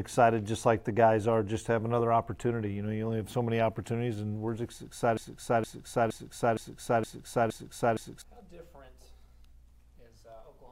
excited, just like the guys are, just to have another opportunity. You know, you only have so many opportunities, and we're just excited How different